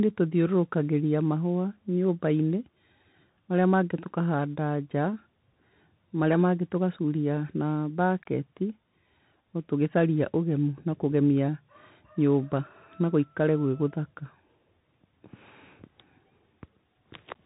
tũthiũrũrũkagĩria mahũa, nyũmba-inĩ, marĩa mangĩ tũkahanda nja, marĩa mangĩ tũgacuria na mbaketi, o tũgĩcaria ũgemu na kũgemia, nyũmba, na gũikare gwĩ gũthaka.